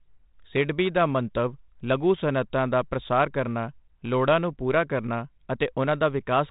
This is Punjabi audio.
ਸਿਡਬੀ ਦਾ ਮੰਤਵ ਲਘੂ ਸਨਅਤਾਂ ਦਾ ਪ੍ਰਸਾਰ ਕਰਨਾ ਲੋੜਾਂ ਨੂੰ ਪੂਰਾ ਕਰਨਾ ਅਤੇ ਉਨ੍ਹਾਂ ਦਾ ਵਿਕਾਸ